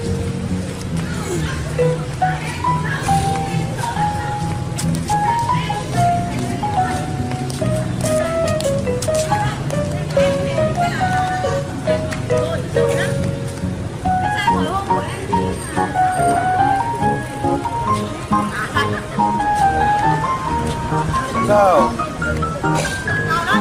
sao